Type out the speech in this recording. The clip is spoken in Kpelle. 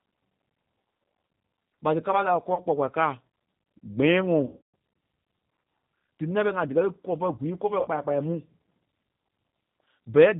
ɓa dí kâpa lâai kɛ́ kɔlɔ kpua kpuai kâa gbɛ̃ɛŋɔɔ dí nîa pɛlɛɛ ŋai díkɛ li kɔlɔ pɛ́rɛ, gwii kɔlɔ pɛrɛ kpaya kpaya ŋai mu bɛ́rɛi